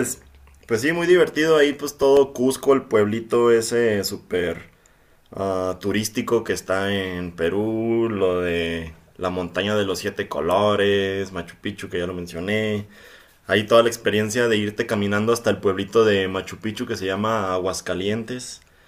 pues sí, muy divertido ahí, pues todo Cusco, el pueblito ese súper... uh, turístico que está en Perú, lo de la montaña de los siete colores, Machu Picchu, que ya lo mencioné. Ahí toda la experiencia de irte caminando hasta el pueblito de Machu Picchu que se llama Aguascalientes.